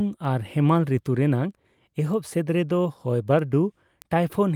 ᱟᱨ ᱦᱮᱢᱟᱞ ᱨᱤᱛᱩ ᱨᱮᱱᱟᱜ ᱮᱦᱚᱵ ᱥᱮᱫ ᱨᱮ ᱫᱚ ᱦᱚᱭ ᱵᱟᱹᱨᱰᱩ ᱴᱟᱭᱯᱷᱚᱱ